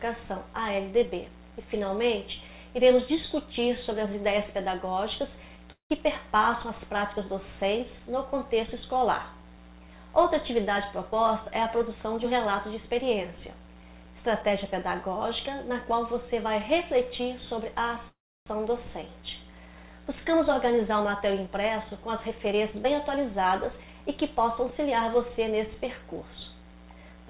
Educação, a LDB. E, finalmente, iremos discutir sobre as ideias pedagógicas que perpassam as práticas docentes no contexto escolar. Outra atividade proposta é a produção de um relato de experiência, estratégia pedagógica na qual você vai refletir sobre a ação docente. Buscamos organizar um material impresso com as referências bem atualizadas e que possam auxiliar você nesse percurso.